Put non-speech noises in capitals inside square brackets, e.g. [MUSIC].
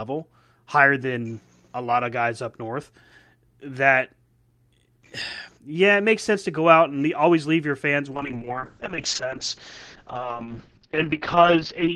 level, higher than a lot of guys up north. That, [SIGHS] yeah, it makes sense to go out and always leave your fans wanting more. That makes sense. Um, and because